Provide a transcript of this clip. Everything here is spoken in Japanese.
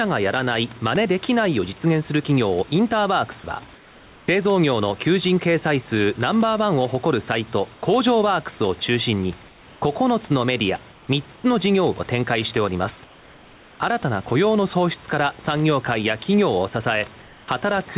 がやらない真似できないを実現する企業インターワークスは製造業の求人掲載数ナンバーワンを誇るサイト工場ワークスを中心に9つのメディア3つの事業を展開しております新たな雇用の創出から産業界や企業を支え働